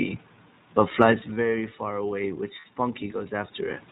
but flies very far away which Spunky goes after it.